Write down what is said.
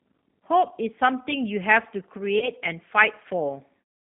hope is something you have to create and fight for